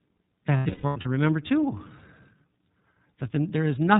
that's important to remember too. That the, there is nothing